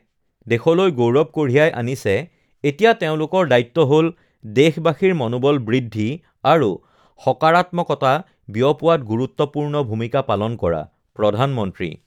দেশলৈ গৌৰৱ কঢ়িয়াই আনিছে, এতিয়া তেওঁলোকৰ দায়িত্ব হ ল দেশবাসীৰ মনোবল বৃদ্ধি আৰু সকৰাত্মকতা বিয়পোৱাত গুৰুত্বপূৰ্ণ ভূমিকা পালন কৰাঃপ্ৰধানমন্ত্ৰী